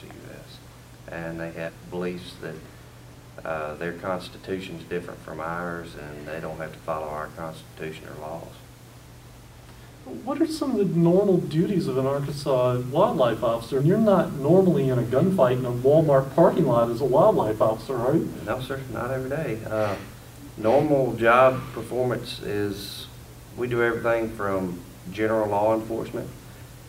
the U.S and they have beliefs that uh, their constitution is different from ours and they don't have to follow our constitution or laws. What are some of the normal duties of an Arkansas wildlife officer? you're not normally in a gunfight in a Walmart parking lot as a wildlife officer, are you? No, sir, not every day. Uh, normal job performance is we do everything from general law enforcement